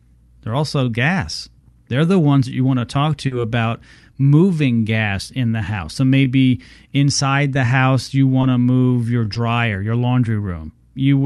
They're also gas. They're the ones that you want to talk to about moving gas in the house. So maybe inside the house, you want to move your dryer, your laundry room. You